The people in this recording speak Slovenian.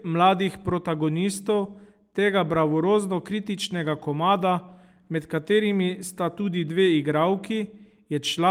mladih protagonistov tega bravurozno kritičnega komada, med katerimi sta tudi dve igralki, je